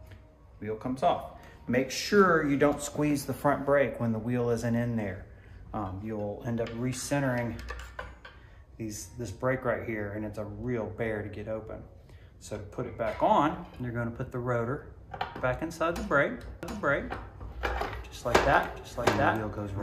wheel comes off. Make sure you don't squeeze the front brake when the wheel isn't in there. Um, you'll end up recentering these, this brake right here and it's a real bear to get open. So to put it back on, you're gonna put the rotor back inside the brake, just like that. And then the wheel goes